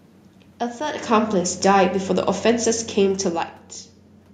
a third accomplice died before the offences came to light